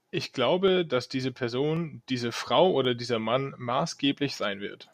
Ich glaube, dass diese Person, diese Frau oder dieser Mann, maßgeblich sein wird.